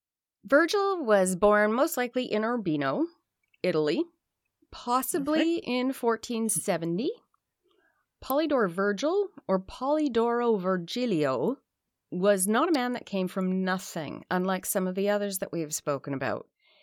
Virgil was born most likely in Urbino, Italy, possibly okay. in 1470. Polydor Virgil, or Polydoro Virgilio, was not a man that came from nothing, unlike some of the others that we have spoken about.